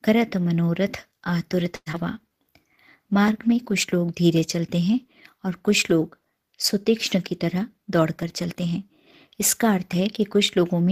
करत मनोरथ आतुर धावा मार्ग में कुछ लोग धीरे चलते हैं और कुछ लोग सुतीक्ष्ण की तरह दौड़कर चलते हैं इसका अर्थ है कि कुछ लोगों में